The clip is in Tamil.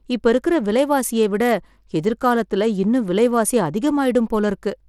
இப்ப இருக்கிற விலைவாசியை விட எதிர்காலத்துல இன்னும் விலைவாசி அதிகமாயிடும் போல இருக்கு.